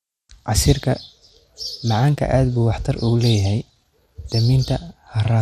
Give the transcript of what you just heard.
Casiirka macaanku aad buu waxtar ugu leeyahay daminta harraadka.